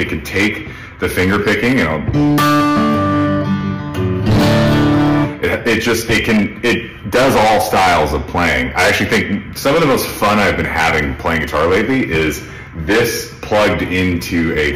it can take the finger picking, you know, it just it can it does all styles of playing. I actually think some of the most fun I've been having playing guitar lately is this plugged into a